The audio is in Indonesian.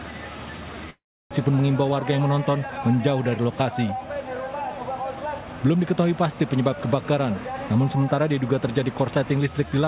Polisi pun mengimbau warga yang menonton menjauh dari lokasi. Belum diketahui pasti penyebab kebakaran, namun sementara diduga terjadi korsleting listrik di